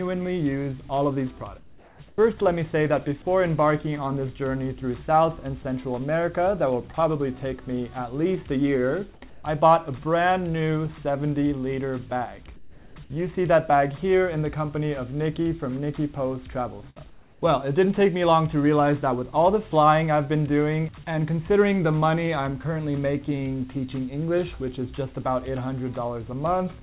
genuinely use all of these products. First, let me say that before embarking on this journey through South and Central America that will probably take me at least a year, I bought a brand new 70 liter bag. You see that bag here in the company of Nikki from Nikki Post Travel Stuff. Well, it didn't take me long to realize that with all the flying I've been doing and considering the money I'm currently making teaching English, which is just about $800 a month,